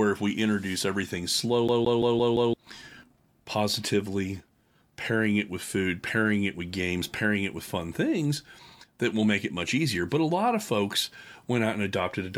where if we introduce everything slowly, positively, pairing it with food, pairing it with games, pairing it with fun things, that will make it much easier. But a lot of folks went out and adopted a